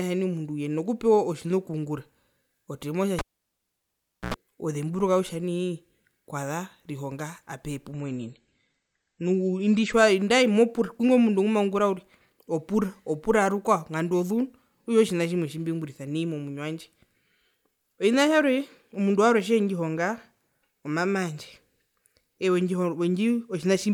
kutja nai omundu uyenena okupewa otjina okungura otemwa kutja ozemburuka kutja nai kwaza rihonga apehe pumwenene nu indi tjawa nandae mopura kwingo mundu ngumaungura uriri opura opura rukwao nganda ozuu okutja ootjina tjimwe tjimbiungurisa nai momwinyo wandje, otjina tjarwe omundu warwe tjendjihonga o mama wandje eye wendjiotjina